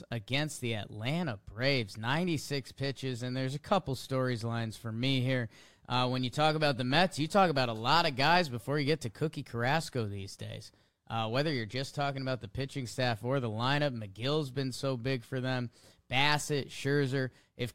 against the Atlanta Braves. 96 pitches, and there's a couple stories lines for me here. Uh, when you talk about the Mets, you talk about a lot of guys before you get to Cookie Carrasco these days. Uh, whether you're just talking about the pitching staff or the lineup, Megill's been so big for them. Bassitt, Scherzer. If